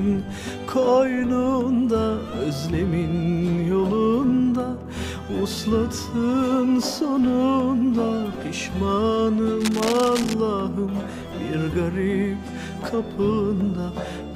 koynunda Özlemin yolunda Uslatın sonunda Pişmanım Allah'ım Bir garip kapında